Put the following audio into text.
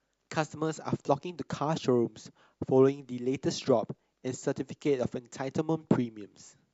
customers are flocking to car showrooms following the latest drop in certificate of entitlement premiums